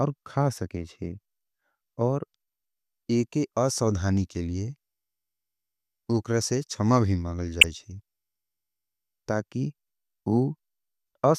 और खा सके छे, और एके असवधानी के लिए उकरा स से छमा भी मागल जायचे, ताकि उ